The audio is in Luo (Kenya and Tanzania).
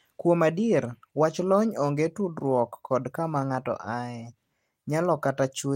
Kuom adier ,wach lony onge tudruok kod kama ng'ato aye ,nyalo kata chuech.